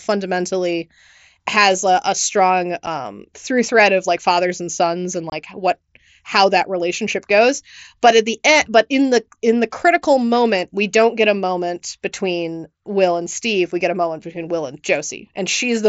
fundamentally has a, a strong um through thread of like fathers and sons and like what how that relationship goes but at the end but in the in the critical moment we don't get a moment between will and steve we get a moment between will and josie and she's the